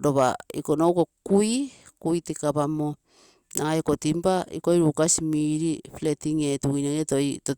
ropa iko nogu kui tekapamo nagai iko timber ikoi rukasi mili flating etugunegere